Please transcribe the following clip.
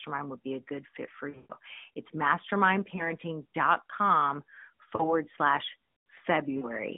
would be a good fit for you. It's mastermindparenting.com forward slash February.